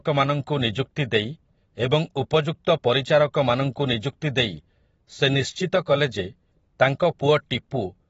ଶିକ୍ଷକମାନଙ୍କୁ ନିଯୁକ୍ତି ଦେଇ ଏବଂ ଉପଯୁକ୍ତ ପରିଚାରକମାନଙ୍କୁ ନିଯୁକ୍ତି ଦେଇ ସେ ନିଶ୍ଚିତ କଲେ ଯେ ତାଙ୍କ ପୁଅ ଟିପୁ